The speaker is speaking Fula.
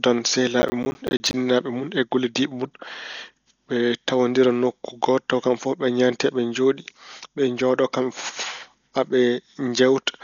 noddan sehilaaɓe e jinnaaɓe mun e gollidiiɓe mun. Ɓe tawondira nokku gooto tawa kaɓɓe fof aɓe ñaanti, aɓe njooɗi. Ɓe njooɗo kaɓɓe fof, aɓe njeewta,